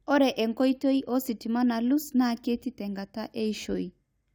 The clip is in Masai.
Ore enkoitoi ositima nalus naa ketii tenkata eishioi.